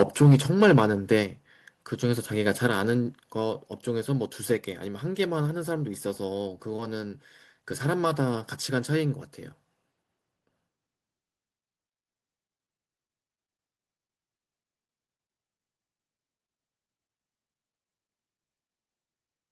업종이 정말 많은데 그중에서 자기가 잘 아는 거 업종에서 뭐 두세 개 아니면 한 개만 하는 사람도 있어서 그거는 그 사람마다 가치관 차이인 것 같아요.